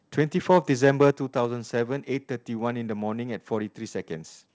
twenty four December two thousand seven eight thirty one in the morning and forty three seconds